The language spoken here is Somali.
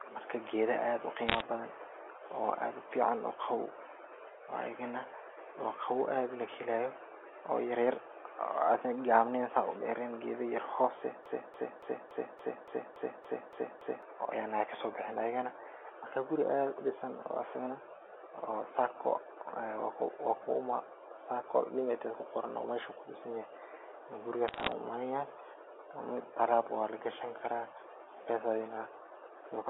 marka geedha aad u qima badhan oo ad ufican oo qabow oo ayagana qabow aad lagahelayo oo yaryar oo adhiga gabnidha sas u deeren gedha yaryar hoose oo ayagana kasobexen guri aad udisan oo asagana oo sacco limited kuqoran meshu kudisanayahay gurigas an umaleyanaya alaab wa lagishini kara mpesa iyadhana